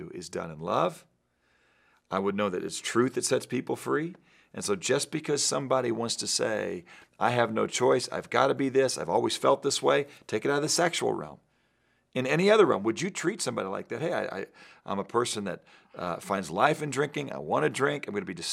is done in love. I would know that it's truth that sets people free. And so just because somebody wants to say, I have no choice, I've got to be this, I've always felt this way, take it out of the sexual realm. In any other realm, would you treat somebody like that? Hey, I, am a person that uh, finds life in drinking. I want to drink. I'm going to be